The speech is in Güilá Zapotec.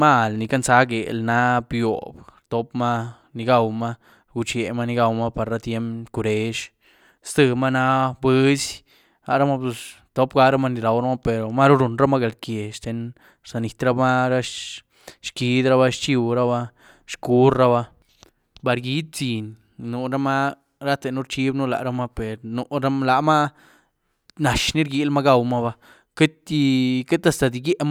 nímalh ni canza gwel na biob rtopmaa ni gwaumaa, rguchemaa ni gwauma par ra tyiem curezh, ztïemaa na bïëzy laramaa pz rtopgarumaa ni rauramaa pero marú runrumaa galquie xten rzanietramaa ra xquiedyraba, xchiuraba, xcuurraba. Bardgyiedbziny nuramaa, ratën rchibyën laramaa, per nuruma per lamaa nazh ní rguielmaa gwaumaa ba, queitydi-queity hasta di gwyiema